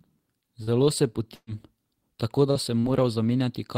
Zelo se potim, tako da sem moral zamenjati